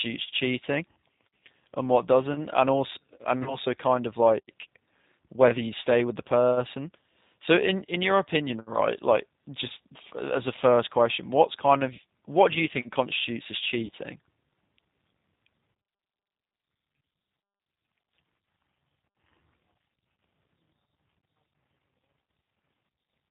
cheating. and what doesn't, and also and also kind of like whether you stay with the person. So in in your opinion, right, like just f as a first question, what's kind of what do you think constitutes as cheating?